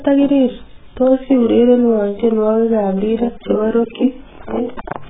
tagirir tos eurerenwon tienwogik ab rirek chebo rock ii